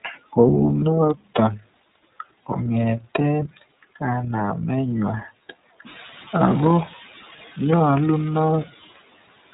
kounoton kongeten kanamenywan ak ko nyolunot